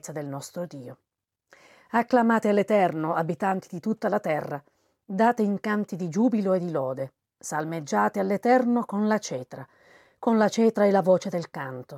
del nostro Dio. Acclamate all'Eterno, abitanti di tutta la terra, Date incanti di giubilo e di lode, salmeggiate all'Eterno con la cetra, con la cetra e la voce del canto,